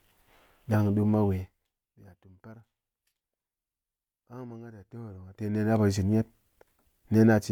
ɗang ɓe dun me we ɗun yal tum par, ɓang ɓe ghan te durunguwa te nen a po shitchɨn ghet, nen a chin